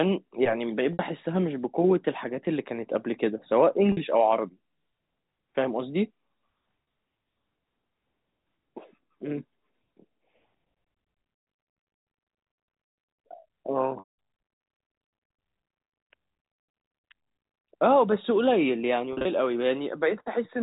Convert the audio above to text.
عشان يعني بقيت بحسها مش بقوه الحاجات اللي كانت قبل كده سواء انجليش او عربي فاهم قصدي مم. اه اه بس قليل يعني قليل قوي يعني بقيت احس ان